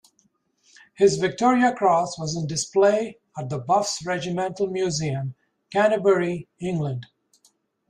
His Victoria Cross was on display at The Buffs Regimental Museum, Canterbury, England.